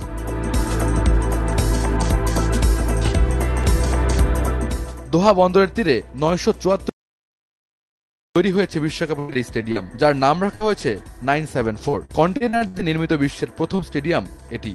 দোহা বন্দরের তীরে নয়শো চুয়াত্তরটি তৈরি হয়েছে বিশ্বকাপের এই স্টেডিয়াম যার নাম রাখা হয়েছে নাইন সেভেন ফোর কন্টেনার দিয়ে নির্মিত বিশ্বের প্রথম স্টেডিয়াম এটি